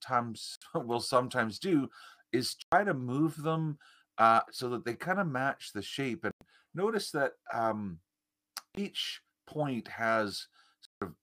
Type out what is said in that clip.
sometimes will sometimes do is try to move them uh, so that they kind of match the shape. And notice that um, each point has – of